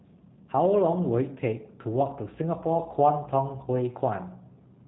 How Long Will IT Take to Walk to Singapore Kwangtung Hui Kuan